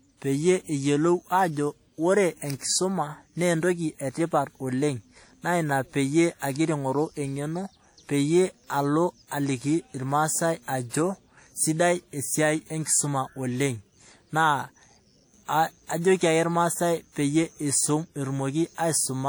aisum